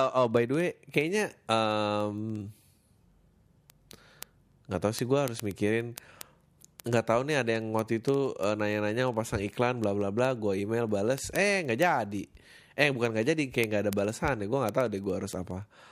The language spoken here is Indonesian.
uh, oh by the way, kayaknya um, Gak tau sih gue harus mikirin Gak tahu nih ada yang waktu itu uh, nanya-nanya mau pasang iklan bla bla bla gue email bales eh nggak jadi eh bukan nggak jadi kayak nggak ada balasan deh ya, gue nggak tahu deh gue harus apa